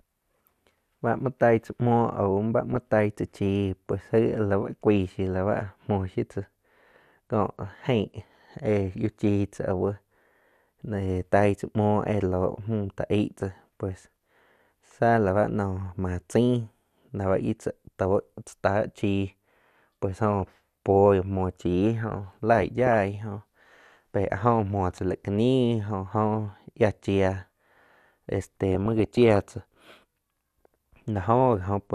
Báh muóh taig tsa muoh aum, moug taig tzá chii, pues aig áh lá úh cuaig shiú lá bá mho shiu tzá ko eing éh yiú chí tzá au taigh tzá muoh éh loh mü táh aig tzá, pues tzáh láh nou máh chain la íh chá tóh cha tá chíi pue jó pui muo chii laig yai pé áh jpo muo tzá muo ká níh jó yia chía, este muo já chia tzála jóh gi óh